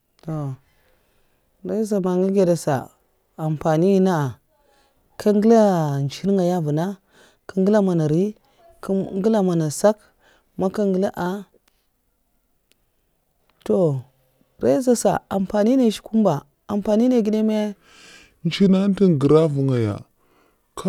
Raiza man nga gè da sa nga ngèla ntsèhinè nga avu'na amfani nènga nasa nkinngèla mana nri nkèn ngèla mana sak' man nkè ngèla, to raiza sa amfani nènga un'zhè kumba amfanunènga agidè ma ntsèhinè ntè n gra mbu nagya nkèn